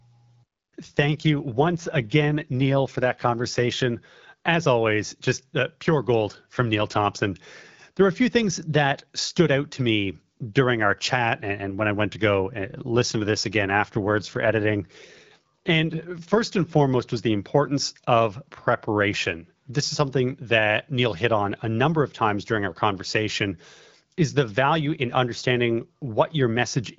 Thank you once again, Neil, for that conversation. As always, just uh, pure gold from Neil Thompson. There were a few things that stood out to me during our chat and, and when I went to go uh, listen to this again afterwards for editing. And first and foremost was the importance of preparation. This is something that Neil hit on a number of times during our conversation is the value in understanding what your message